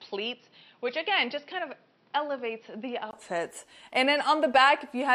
pleats, which again, just kind of elevates the outfits. And then on the back, if you have